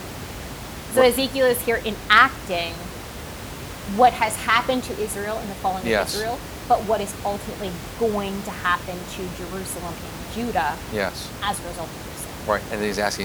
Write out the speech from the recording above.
So right. Ezekiel is here enacting what has happened to Israel in the falling yes. of Israel but what is ultimately going to happen to Jerusalem and Judah yes. as a result of their sin. Right. And then he's asking